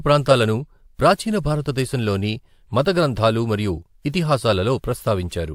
ప్రాంతాలను ప్రాచీన భారతదేశంలోని మత గ్రంథాలు మరియు ఇతిహాసాలలో ప్రస్తావించారు.